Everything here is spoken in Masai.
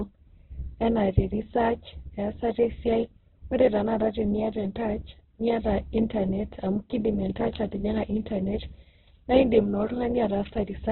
enaa te research eyasata esiai ore tanakata teniate ee touch niata internet amu kidim ee ntach atijinga internet naa edim oltung'ani ataasa